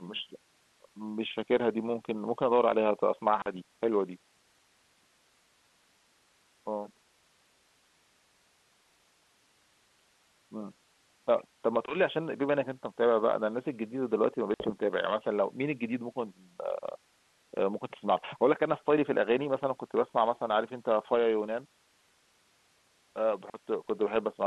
مش مش فاكرها دي ممكن ممكن ادور عليها اسمعها دي حلوه دي اه طب طب ما تقول لي عشان بما انك انت متابع بقى انا الناس الجديده دلوقتي ما بقتش متابع يعني مثلا لو مين الجديد ممكن آه، ممكن تسمع له اقول لك انا ستايلي في الاغاني مثلا كنت بسمع مثلا عارف انت فايا يونان آه، بحط كنت بحب اسمع